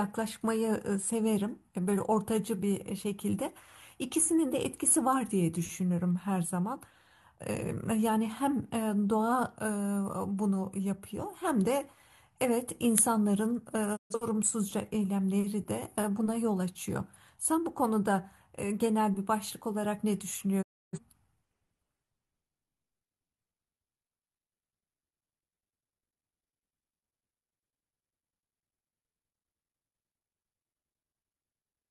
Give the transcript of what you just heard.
yaklaşmayı e, severim. E, Böyle ortacı bir e, şekilde. İkisinin de etkisi var diye düşünürüm her zaman. E, Yani hem e, doğa e, bunu yapıyor hem de evet insanların e, sorumsuzca eylemleri de e, buna yol açıyor. Sen bu konuda e, genel bir başlık olarak ne düşünüyorsun?